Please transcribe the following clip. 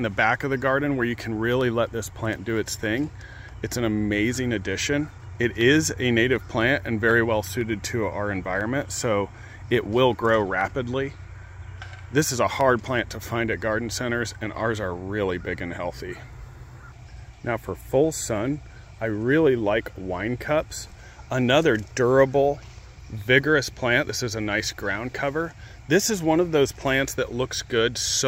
the back of the garden where you can really let this plant do its thing. It's an amazing addition. It is a native plant and very well suited to our environment, so it will grow rapidly. This is a hard plant to find at garden centers and ours are really big and healthy. Now for full sun, I really like wine cups. Another durable, vigorous plant. This is a nice ground cover. This is one of those plants that looks good so